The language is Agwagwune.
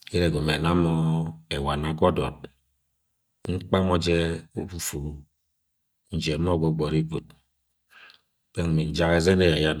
ye ere egomo ena mo ewana ga odod nkpa mo je mfu njeb mọ gbogbori gwud bẹng mi-njak ezen eyayan